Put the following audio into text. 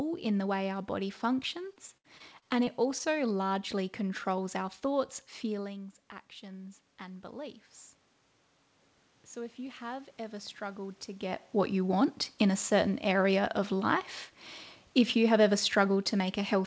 in the way our body functions and it also largely controls our thoughts, feelings, actions, and beliefs. So, if you have ever struggled to get what you want in a certain area of life, if you have ever struggled to make a healthy